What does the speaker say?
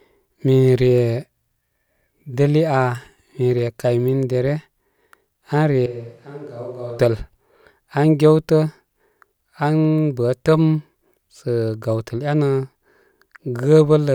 min re, deli aa, min re kaymini derə, an re an gaw gwatəl an gewtə an bə təəm sə gawtəl enə gəəbəl lə